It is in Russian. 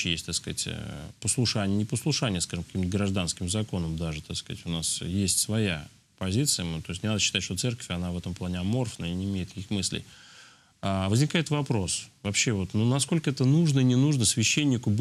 есть, так сказать, э, послушание, не послушание, скажем, каким то гражданским законам даже, так сказать, у нас есть своя позициям. То есть не надо считать, что церковь, она в этом плане аморфна и не имеет таких мыслей. А возникает вопрос, вообще вот, ну насколько это нужно, не нужно священнику быть